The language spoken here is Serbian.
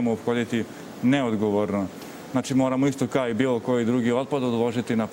obhoditi neodgovorno. Znači moramo isto kao i bilo koji drugi otpad odložiti na